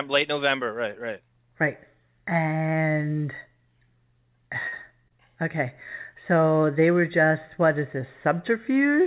late November, right, right. Right. And okay. So they were just what is this subterfuge?